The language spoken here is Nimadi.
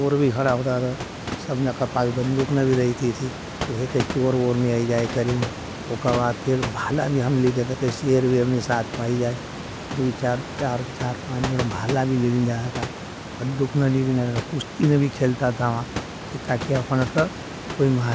चोर भी खड़ावता था, सब न कपाल बंदूक न भी दाई थी थी, कोई कोई चोर वोर ने आए जाए करीन, उका बाद फिर भाला भी हम लिए जाता था, कोई सेर वेर ने साथ माई जाए, दुई चार, चार, चार, पांज़ण, भाला भी लिए जा था। बंदूक न लिए जा था, कुष्टी न भी खेलता था हमा, कि ताकि अख़णक कोई महर